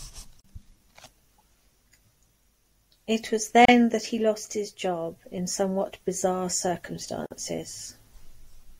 It was then that he lost his job in somewhat bizarre circumstances.